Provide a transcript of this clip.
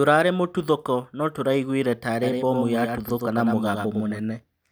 Ndũrarĩ mũtuthũko no tũraigwire tarĩ bomu yatuthũka na mũgambo mũnene